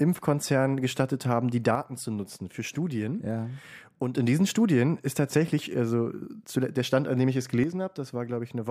Impfkonzernen gestattet haben, die Daten zu nutzen für Studien. Ja. Und in diesen Studien ist tatsächlich, also der Stand, an dem ich es gelesen habe, das war, glaube ich, eine